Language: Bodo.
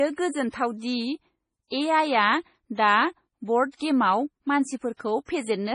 गोजोनथाव दि ए.आइ.आ दा ब'र्ड गेमआव मानसिफोरखौ फेजेननो